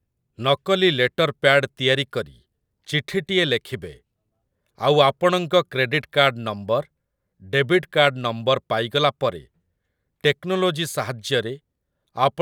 ନକଲି letter pad ତିଆରି କରି ଚିଠିଟିଏ ଲେଖିବେ, ଆଉ ଆପଣଙ୍କ credit card number, debit card number ପାଇଗଲା ପରେ ଟେକ୍ନୋଲୋଜି ସାହାଯ୍ୟରେ